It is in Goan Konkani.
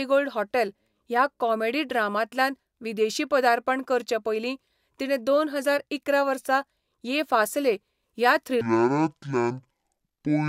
मॅरिगोल्ड हॉटेल ह्या कॉमेडी ड्रामांतल्यान विदेशी पदार्पण करचे पयलीं तिणे दोन हजार इकरा वर्सा ये फासले ह्या थ्रिलरांतल्यान पयलें